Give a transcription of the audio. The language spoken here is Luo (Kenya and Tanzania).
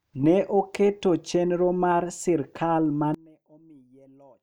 Ne oketo chenro mar sirkal ma ne omiye loch